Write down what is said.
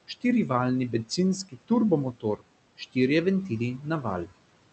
Štirivaljni bencinski turbomotor, štirje ventili na valj.